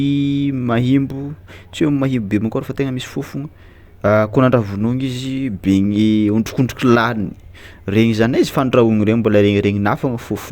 mahimbo tsy hoe mahimbo be mankôry fa tegna misy fôfono a kôa nandraha vonoigna izy begny ondrikondriko lany regny zany izy fa andrahoigny regny mbola regniregninà foagna fôfony.